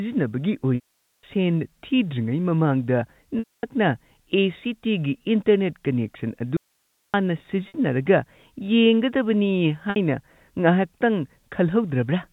ꯁꯤꯖꯤꯟꯅꯕꯒꯤ ꯑꯣꯏꯅ ꯁꯦꯟ ꯊꯤꯗ꯭ꯔꯤꯉꯩ ꯃꯃꯥꯡꯗ ꯅꯍꯥꯛꯅ ꯑꯦ.ꯁꯤ.ꯇꯤ.ꯒꯤ ꯏꯟꯇꯔꯅꯦꯠ ꯀꯅꯦꯛꯁꯟ ꯑꯗꯨ ꯍꯥꯟꯅ ꯁꯤꯖꯤꯟꯅꯔꯒ ꯌꯦꯡꯒꯗꯕꯅꯤ ꯍꯥꯏꯅ ꯉꯥꯏꯍꯥꯛꯇꯪ ꯈꯜꯍꯧꯗ꯭ꯔꯕ꯭ꯔꯥ